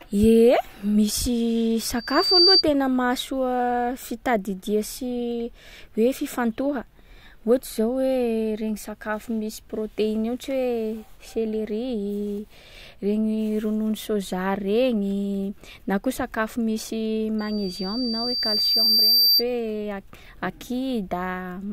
Ie, misy sakafo aloha tena mahasoa fitadidia sy hoe fifantoha, ohatsy zao hoe regny sakafo misy protéine, ohatra hoe selery, regny ronono soja regny. Na koa sakafo misy magnesium na hoe calcium regny, ohatra hoe ak- a kida,